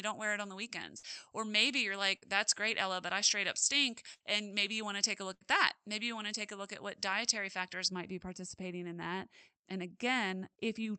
don't wear it on the weekends. Or maybe you're like, that's great, Ella, but I straight up stink. And maybe you want to take a look at that. Maybe you want to take a look at what dietary factors might be participating in that. And again, if you